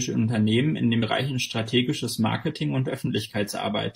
Unternehmen in den Bereichen Strategisches Marketing und Öffentlichkeitsarbeit.